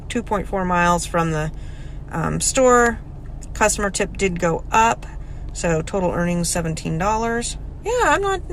2.4 miles from the um, store customer tip did go up so total earnings $17 yeah i'm not